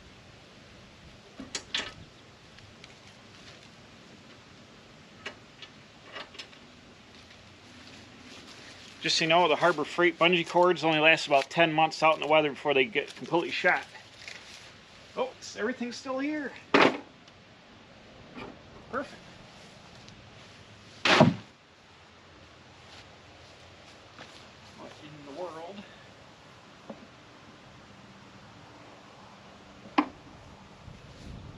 Just so you know, the Harbor Freight bungee cords only last about 10 months out in the weather before they get completely shot. Oh, everything's still here. Perfect.